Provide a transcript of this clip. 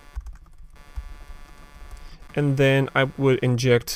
And then I would inject